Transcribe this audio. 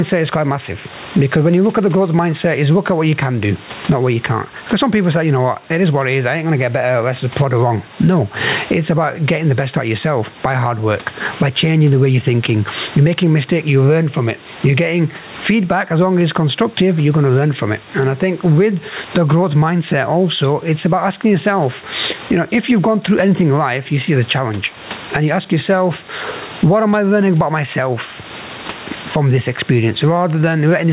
mindset is quite massive because when you look at the growth mindset is look at what you can do not what you can't. Because some people say, you know what, it is what it is. I ain't going to get better. Let's just plod along. No, it's about getting the best out of yourself by hard work, by changing the way you're thinking. You're making a mistake, you learn from it. You're getting feedback, as long as it's constructive, you're going to learn from it. And I think with the growth mindset, also, it's about asking yourself, you know, if you've gone through anything in life, you see the challenge and you ask yourself, what am I learning about myself? from this experience rather than letting this